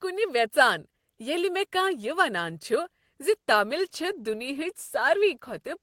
کنہ ویژان ییٚلہ مےٚ کانٛہہ یہ ونان چھ ز تامل چھےٚ دنیاہٕچ ساروٕے کھۄتہٕ